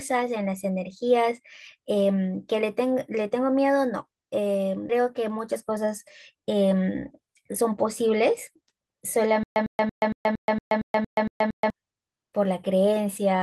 fuerzas, en las energías, em, que le, ten- le tengo miedo, no, em, creo que muchas cosas em, son posibles solamente por la creencia,